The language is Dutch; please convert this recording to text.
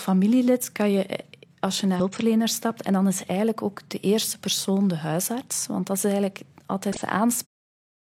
familielid kan je, als je naar hulpverlener stapt, en dan is eigenlijk ook de eerste persoon de huisarts, want dat is eigenlijk altijd aanspreekpunt